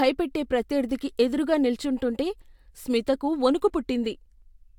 భయపెట్టే ప్రత్యర్థికి ఎదురుగా నిల్చుంటుంటే స్మితకు వణుకు పుట్టింది.